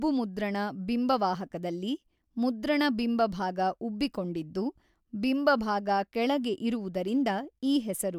ಉಬ್ಬುಮುದ್ರಣ ಬಿಂಬವಾಹಕದಲ್ಲಿ ಮುದ್ರಣ ಬಿಂಬಭಾಗ ಉಬ್ಬಿ ಕೊಂಡಿದ್ದು ಬಿಂಬಭಾಗ ಕೆಳಗೆ ಇರುವುದರಿಂದ ಈ ಹೆಸರು.